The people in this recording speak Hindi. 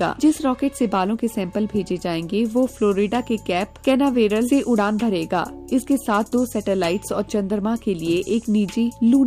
जिस रॉकेट से बालों के सैंपल भेजे जाएंगे वो फ्लोरिडा के कैप कैनावेरल से उड़ान भरेगा इसके साथ दो सैटेलाइट्स और चंद्रमा के लिए एक निजी लूनर